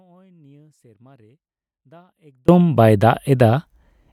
ᱱᱚᱜᱼᱚᱭ ᱮᱠᱫᱚᱢ ᱵᱟᱭ ᱫᱟᱜ ᱮᱫᱟ